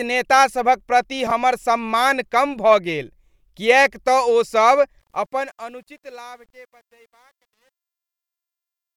राजनेतासभक प्रति हमर सम्मान कम भऽ गेल किएक तऽ ओसभ अपन अनुचित लाभकेँ बचयबाक लेल बहुत नीच